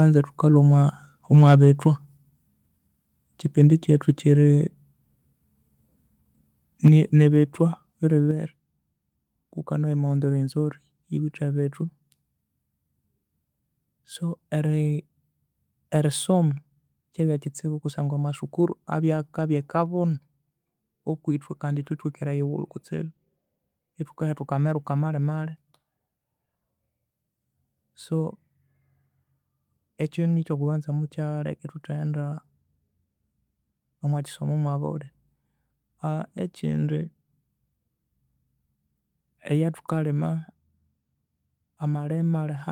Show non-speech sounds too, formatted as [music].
thukalhwa omwabithwa ekipindi kyethu kiri ni- nibithwa biribiri ngoko ghukanowa emoumt rwenzori ghiwithe ebithwa so eri- erisoma kyabya kistibu kusangwa amasukuru abya akabya ekabunu okwithwe kandi ithwe ithwikere eyighulhu kutsibu ithukahethuka ameruka malhi malhi so ekyo nikyokubanza mukyalheka ethuthaghenda omwa kisomo mwabulhi [hesitation] ekindi eyathukalhima amalhima alhi